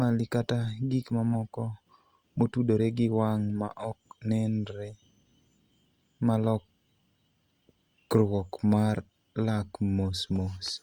kata gik mamoko motudore gi wang' ma ok nenre Malokruok mar lak mosmos.